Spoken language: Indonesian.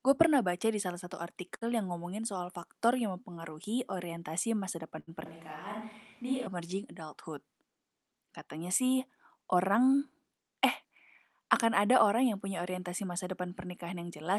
Gue pernah baca di salah satu artikel yang ngomongin soal faktor yang mempengaruhi orientasi masa depan pernikahan di emerging adulthood. Katanya sih, orang eh akan ada orang yang punya orientasi masa depan pernikahan yang jelas